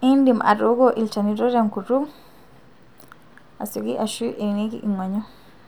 indim atooko ilchanito tenkutuk, asioki ashu emieki ingonyo,